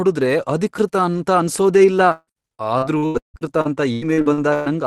ನೋಡುದ್ರೆ ಅಧಿಕೃತ ಅಂತ ಅನ್ಸೋದೇ ಇಲ್ಲ ಆದ್ರೂ ಅಧಿಕೃತ ಅಂತ ಇಮೇಲ್ ಬಂದಾಗ್ ನಂಗ್